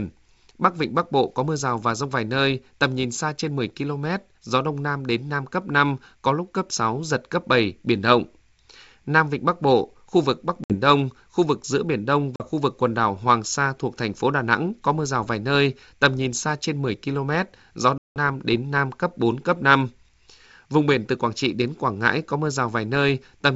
Bắc Vịnh Bắc Bộ có mưa rào và rông vài nơi, tầm nhìn xa trên 10 km, gió Đông Nam đến Nam cấp 5, có lúc cấp 6, giật cấp 7, biển động. Nam Vịnh Bắc Bộ, khu vực Bắc Biển Đông, khu vực giữa Biển Đông và khu vực quần đảo Hoàng Sa thuộc thành phố Đà Nẵng có mưa rào vài nơi, tầm nhìn xa trên 10 km, gió Nam đến Nam cấp 4, cấp 5, Vùng biển từ Quảng Trị đến Quảng Ngãi có mưa rào vài nơi, tầm